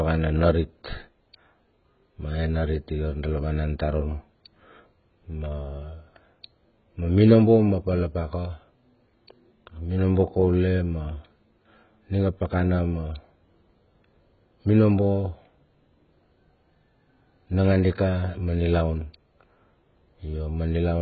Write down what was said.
pakapakana narit, ma e narit ilar dala vananatar onno. Ma minobo napalapaka minobo kaule ma ning a pakana ma minobo nangandika ma nilaun yo ma nilaun